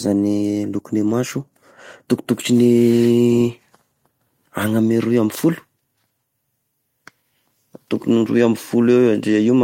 Karazagny lokon'ny maso tokotokotry ny agny amy roy amby folo, tokony roy amby folo eo de io